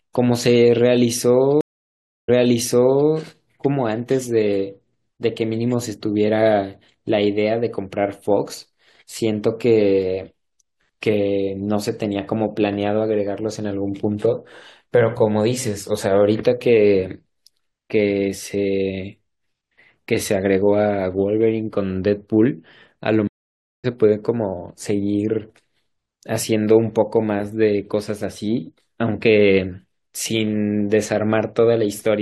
como se realizó como antes de, de que mínimo se estuviera la idea de comprar Fox. Siento que que no se tenía como planeado agregarlos en algún punto, pero como dices, o sea, ahorita que, que se, que se agregó a Wolverine con Deadpool, a lo se puede como seguir haciendo un poco más de cosas así, aunque sin desarmar toda la historia